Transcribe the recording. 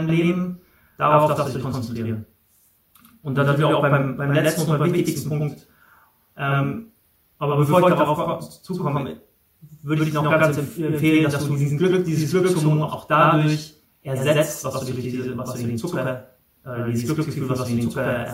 Leben? Darauf darfst du dich konzentrieren. Und dann sind wir auch beim, beim letzten und beim wichtigsten Punkt. Ähm, aber bevor ich darauf zukomme, würde ich dir noch ganz empfehlen, dass du diesen Glück, dieses Glückshormon auch dadurch ersetzt, was du durch diese, was du den Zucker äh, dieses Glücksgefühl, was du den Zucker erfahren